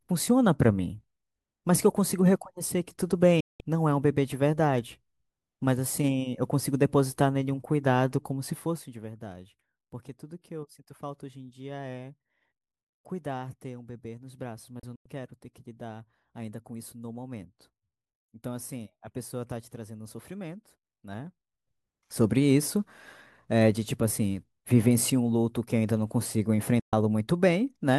funciona pra mim. Mas que eu consigo reconhecer que tudo bem, não é um bebê de verdade. Mas assim, eu consigo depositar nele um cuidado como se fosse de verdade. Porque tudo que eu sinto falta hoje em dia é cuidar, ter um bebê nos braços, mas eu não quero ter que lidar ainda com isso no momento. Então, assim, a pessoa tá te trazendo um sofrimento, né? Sobre isso, é, de tipo assim, vivencio um luto que ainda não consigo enfrentá-lo muito bem, né?